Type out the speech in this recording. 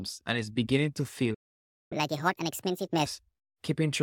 and is beginning to feel like a hot and expensive mess keeping